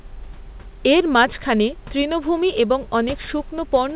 এর মাঝখানে তৃণভূমি এবং অনেক শুকনো